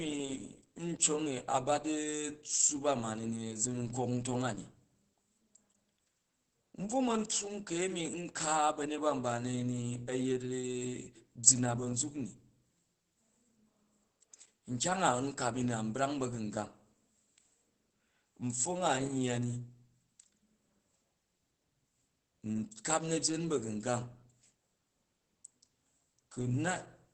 n cong, a̱ bat tsuup a mani zankok ntong a ni n boo man ntrung ka̱yemi nka ba̱nyet ba nba ni a̱tet bying na ba̱ nzuk ni, nkyang a map ni nanbrang ba̱gangang npfwong a n yya ni, nkap na̱byen ba̱gungang, kru n nat